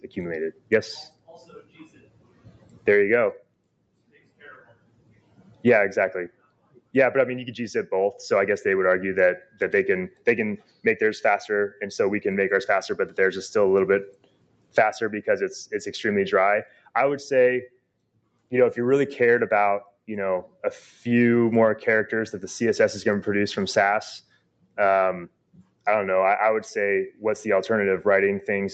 accumulated. Yes? Also, GZIP. There you go. Yeah, exactly. Yeah, but I mean, you could GZIP both, so I guess they would argue that that they can they can make theirs faster, and so we can make ours faster, but theirs is still a little bit faster because it's it's extremely dry. I would say, you know, if you really cared about you know a few more characters that the CSS is going to produce from Sass, um, I don't know. I, I would say, what's the alternative? Writing things